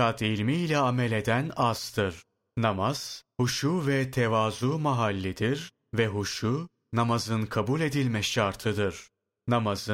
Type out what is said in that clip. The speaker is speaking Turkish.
ilmiyle amel eden azdır. Namaz Huşu ve tevazu mahallidir ve huşu namazın kabul edilme şartıdır. Namazın